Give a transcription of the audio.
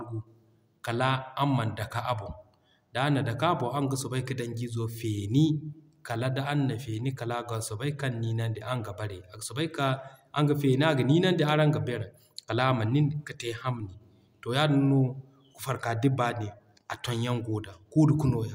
kala araŋ man dake a boŋ, da araŋ na dake a boŋ, araŋ ma soobay ka danji zo feeni. Kala da araŋ na feeni, kala aga soobay kaŋ niinandi araŋ ga bare a soobay ka araŋ ga feeni aga niinandi araŋ ga bare kala ama nine ka te hamni. To yaadin farka dibba din a ton yaŋ goo da, Kuudaku nooya.